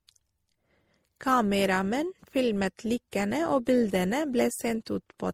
Kameramenn filmet likene og bildene ble sendt ut på